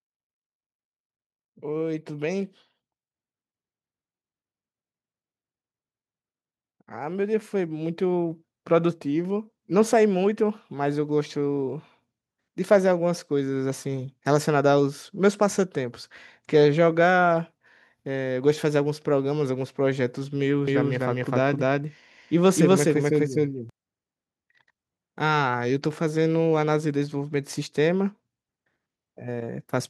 Oi, tudo bem? Ah, meu dia foi muito produtivo. Não saí muito, mas eu gosto de fazer algumas coisas assim relacionadas aos meus passatempos, que é jogar. eh, eu gosto de fazer alguns programas, alguns projetos meus da minha faculdade. E você, como é que foi seu dia? Ah, eu estou fazendo análise e desenvolvimento de sistema, eh, faço